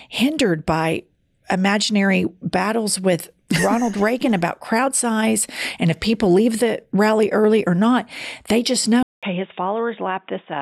hindered by imaginary battles with Ronald Reagan about crowd size and if people leave the rally early or not. They just know, okay, his followers lap this